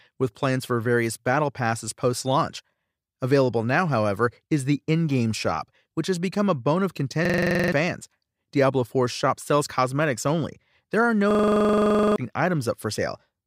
with plans for various battle passes post launch. Available now, however, is the in game shop, which has become a bone of contention fans. Diablo 4's shop sells cosmetics only, there are no affecting items up for sale.